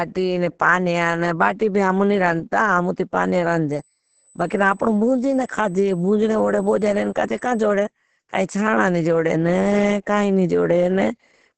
बाटी ने पानिया ने बाटी भी हमुनी रहनता हमुती पानिया रहन जे। बकिन आपनों भूँजीन खाजे भूँजने उड़े बोजे रहे न कहते काँ जोड़े। काई चाड़ा नी जोड़े ने, काई नी जोड़े ने